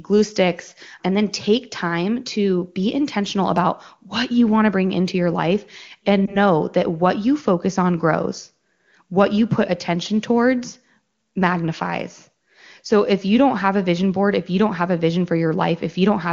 glue sticks and then take time to be intentional about what you want to bring into your life and know that what you focus on grows, what you put attention towards magnifies. So if you don't have a vision board, if you don't have a vision for your life, if you don't have